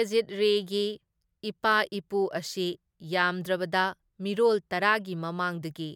ꯔꯦꯒꯤ ꯏꯄꯥ ꯏꯄꯨ ꯑꯁꯤ ꯌꯥꯝꯗ꯭ꯔꯕꯗ ꯃꯤꯔꯣꯜ ꯇꯔꯥꯒꯤ ꯃꯃꯥꯡꯗꯒꯤ